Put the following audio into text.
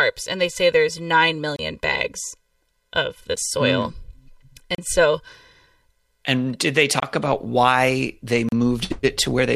tarps, and they say there's 9 million bags of the soil. Mm. And so. And did they talk about why they moved it to where they